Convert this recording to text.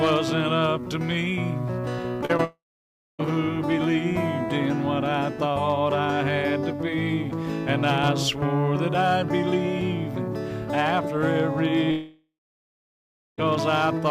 wasn't up to me. There were who believed in what I thought I had to be, and I swore that I'd believe after every cause I